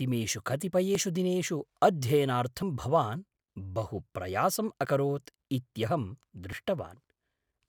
अन्तिमेषु कतिपयेषु दिनेषु अध्ययनार्थं भवान् बहु प्रयासम् अकरोत् इत्यहं दृष्टवान्।